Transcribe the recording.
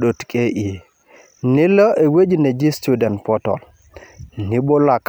nilo ewueji neji student portal